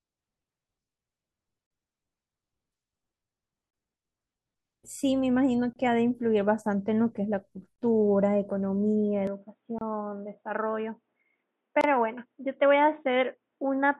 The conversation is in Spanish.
sí, me imagino que ha de influir bastante en lo que es la cultura, economía, educación, desarrollo. Pero bueno, yo te voy a hacer una